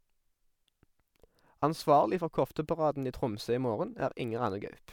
Ansvarlig for kofteparaden i Tromsø i morgen er Inger Anne Gaup.